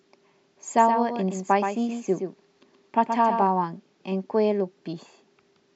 Sour and Spicy Soup Prata Bawang and Kueh Lopes